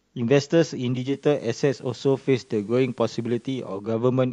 investors in digital assets also face the growing possibility of government